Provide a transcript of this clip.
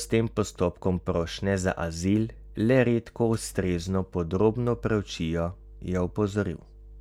tem postopkom prošnje za azil le redko ustrezno podrobno preučijo, je opozoril.